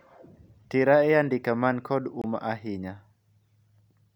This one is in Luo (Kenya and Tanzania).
tera e andike mani kod umma ahinya